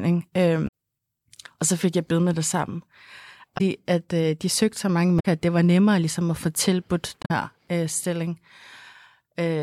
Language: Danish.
øhm, og så fik jeg bid med det sammen. fordi at øh, de søgte så mange mennesker, at det var nemmere ligesom at få tilbudt her øh, stilling. Øh,